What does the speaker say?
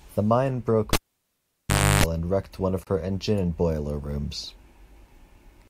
The mine broke and wrecked one of her engine and boiler rooms.